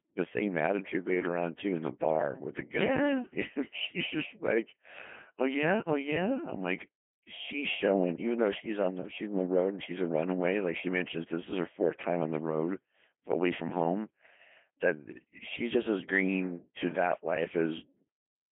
the same attitude later on too in the bar with the gun. Yeah, yeah. she's just like, oh yeah, oh yeah. I'm like, she's showing, even though she's on the she's on the road and she's a runaway. Like she mentions, this is her fourth time on the road away from home. That she's just as green to that life as